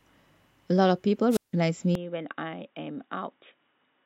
a lot of people recognise me when I am out